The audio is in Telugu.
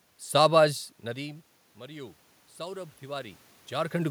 షాబాజ్ నదీమ్, మరియు సౌరభ్ తివారీ జార్ఖండ్కు